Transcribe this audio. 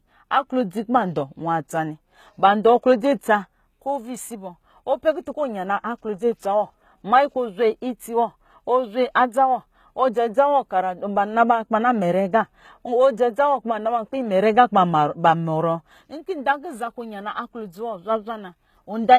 aklodzi kɔ ba dɔɔ nwatsanɛ bandɔ aklodzi atsa ko visibɔ kɔ yana aklodzi atsa wɔ manyi kɔ zwe itsiwɔ ɔzwa adza wɔ ɔjɛ adza wɔ ba naba kɔ ba na zɔrɔ karatu ɔɔɛ adza nkpi imɛrɛ aqa ko ba na mɔrɔ nkɔ nda kɔ ɔ yana aklodzi wɔ zwazwa na wɔ da